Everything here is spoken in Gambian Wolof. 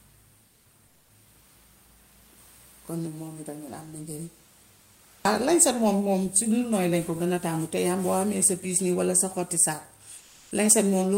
Kon moom itamit am na njariñ. lañset moom moom si lu nooy lañ ko gën lañ ko gën a taamu. Tay ham boo amee sa piis walla sa xotti saaku. Lañset moom lu